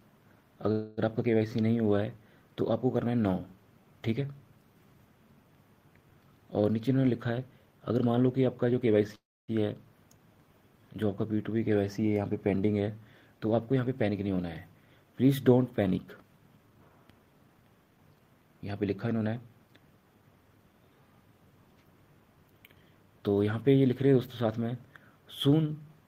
अगर आपका के नहीं हुआ है तो आपको करना है नो ठीक है और नीचे उन्होंने लिखा है अगर मान लो कि आपका जो के है जो आपका पी टू पी के है यहाँ पे पेंडिंग है तो आपको यहाँ पे पैनिक नहीं होना है प्लीज़ डोंट पैनिक यहाँ पे लिखा इन्होंने तो यहाँ पे ये लिख रहे हैं दोस्तों साथ में सुन